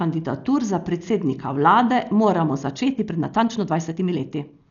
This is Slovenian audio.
kandidatur za predsednika vlade moramo začeti pred natančno dvajsetimi leti.